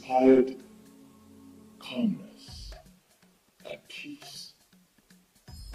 inspired calmness and peace.